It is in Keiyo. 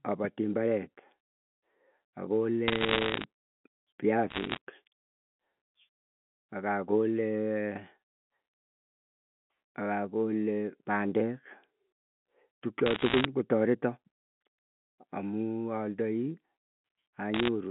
apatii imbaret, akolee piasik, akakole akakole pandek. Tukcho tugul kotoreta, amuu aldai anyoru